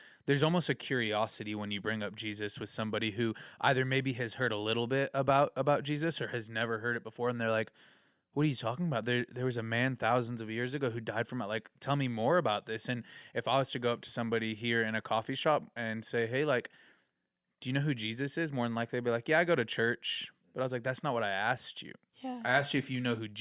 there's almost a curiosity when you bring up Jesus with somebody who either maybe has heard a little bit about about Jesus or has never heard it before, and they're like, "What are you talking about? There there was a man thousands of years ago who died from it. Like, tell me more about this." And if I was to go up to somebody here in a coffee shop and say, "Hey, like," Do you know who Jesus is? More than likely, they'd be like, Yeah, I go to church, but I was like, that's not what I asked you. Yeah. I asked you if you know who